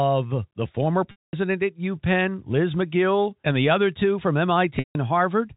of the former president at UPenn, Liz Magill, and the other two from MIT and Harvard,